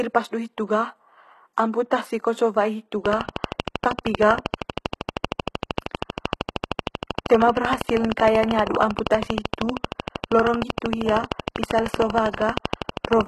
pas du hitu gah amputasi ko co'o wa'i hitu gah tapi gah toe ma berhasil'n kayanya du amputasi hitu lorong nggitu hia pisa leso wa gah rowa